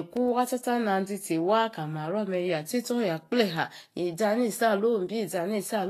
ku nanditsi kalimaror me, izana isalung